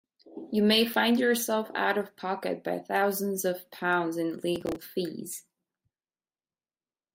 You may find yourself out of pocket by thousands of pounds in legal fees.